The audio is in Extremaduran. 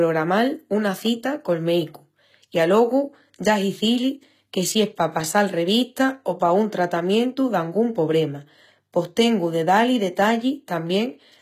pogramal una cita col meicu! I alogu ya izí-li qu si es pa passal revista o pa un tratamientu d'angún pobrema. Pos tengu de da-li detallis tamién